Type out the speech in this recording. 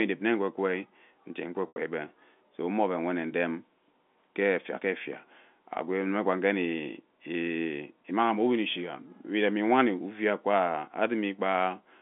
inevi nne ngwe gwei nge ugwe gwei ebe so nwe oven we nne rem ge efia ge efia agwe megba nge nne mmang ishiga irem wani uvei akwa dimi kpa